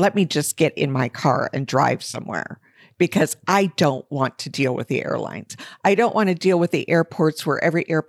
Let me just get in my car and drive somewhere because I don't want to deal with the airlines. I don't want to deal with the airports where every airport